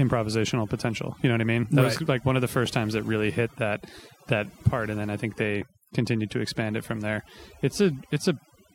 improvisational potential. You know what I mean? That right. was like one of the first times it really hit that that part, and then I think they continued to expand it from there. It's a it's a